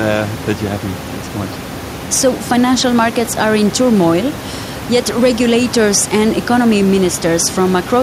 uh, that you have me. Thanks so much. So, financial markets are in turmoil, yet, regulators and economy ministers from across